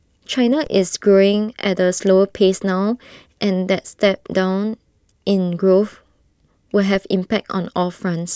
China is green at A slower pace now and that step down in growth will have impact on all fronts